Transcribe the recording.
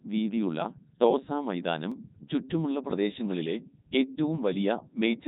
വീതിയുള്ള ടോസ മൈതാനം ചുറ്റുമുള്ള പ്രദേശങ്ങളിലെ ഏറ്റവും വലിയ